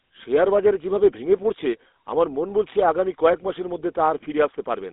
share বাজার যেভাবে ভেঙে পড়েছে, আমার মন বলছে আগামী কয়েক মাসের মধ্যে তা আর ফিরে আসতে পারবে